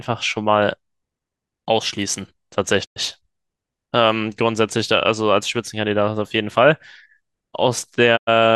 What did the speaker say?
einfach schon mal ausschließen, tatsächlich. Ähm, grundsätzlich, da, also als Spitzenkandidat auf jeden Fall. Aus der